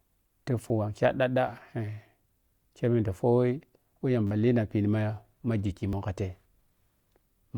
tepfahwhang iyaɗɗaɗa ke ti fuyi ma yamba lin bhini ma giggkimun ka te